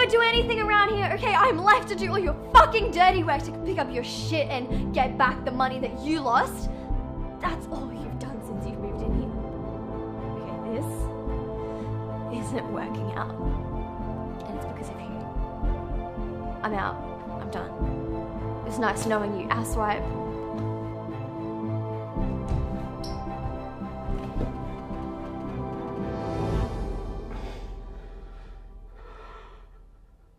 do anything around here, okay? I'm left to do all your fucking dirty work to pick up your shit and get back the money that you lost. That's all you've done since you've moved in here. Okay, this isn't working out. And it's because of you. I'm out. I'm done. It was nice knowing you, asswipe.